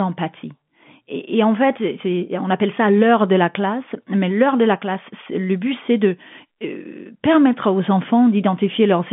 d'empathie. Et, et, en fait, on appelle ça l'heure de la classe, mais l'heure de la classe, le but c'est de euh, permettre aux enfants d'identifier leurs